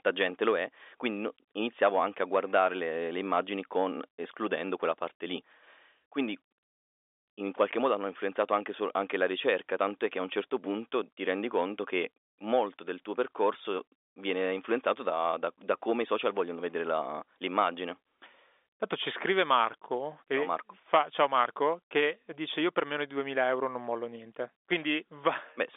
gente lo è, quindi iniziavo anche a guardare le, le immagini con, escludendo quella parte lì. Quindi in qualche modo hanno influenzato anche, so, anche la ricerca, tanto è che a un certo punto ti rendi conto che molto del tuo percorso viene influenzato da, da, da come i social vogliono vedere la, l'immagine. Tanto ci scrive Marco, ciao Marco. Fa, ciao Marco, che dice io per meno di 2000 euro non mollo niente. Quindi va. Beh,